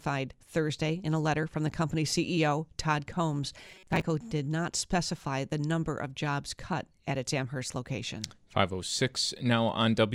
notified Thursday in a letter from the company's CEO, Todd Combs. Geico did not specify specify the number of jobs cut at its Amherst location. 506. Now on